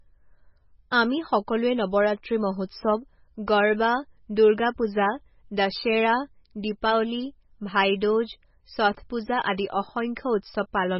আমি সকলোৱে নৱৰাত্ৰি মহোৎসৱ, গৰবা, দুৰ্গা পুজা, দশেৰা, দিপাৱলী, ভাই দুজ, ষঠ পুজা আদি অসংখ্য উৎসৱ পালন